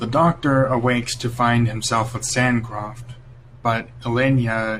The Doctor awakes to find himself with Sancroft, but Elenya